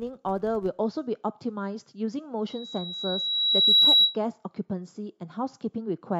order will also be optimised using motion sensors that detect guest occupancy and housekeeping requests